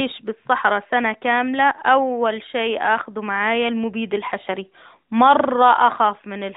بالصحرا سنة كاملة، أول شي آخده معايا المبيد الحشري، مرة أخاف من